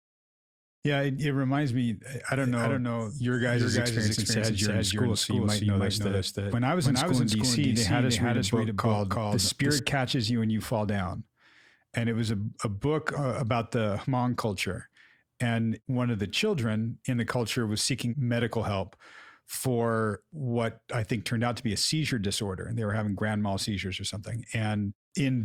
Yeah, it, it reminds me. I don't know your guys' experience in Sahaj. You're in school, so you might know this. That when I was in school in DC, they had us read a book called "The Spirit Catches You and You Fall Down," and it was a, a book uh, about the Hmong culture. And one of the children in the culture was seeking medical help for what I think turned out to be a seizure disorder. And they were having grand mal seizures or something. And in